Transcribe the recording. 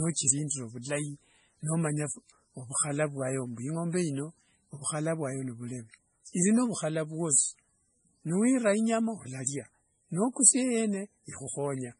nochirindire vulai nomanyire mbu vukhala vuno novureve iri novukhala vwosi niwira inyala olaria nokusia yeene ikhukhonya